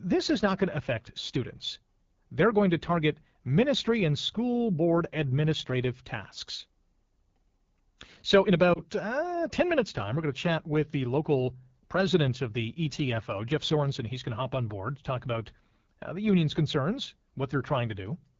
this is not going to affect students. They're going to target ministry and school board administrative tasks. So, in about uh, 10 minutes' time, we're going to chat with the local president of the ETFO, Jeff Sorensen. He's going to hop on board to talk about uh, the union's concerns, what they're trying to do.